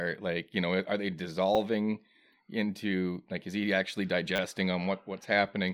there? Like you know, are they dissolving into like is he actually digesting them? What what's happening?